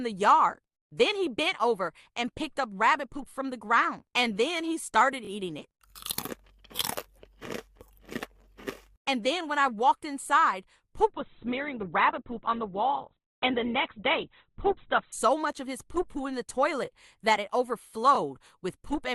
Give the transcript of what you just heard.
the yard. Then he bent over and picked up rabbit poop from the ground, and then he started eating it. And then when I walked inside, poop was smearing the rabbit poop on the walls. And the next day, Poop stuffed so much of his poo poo in the toilet that it overflowed, with poop and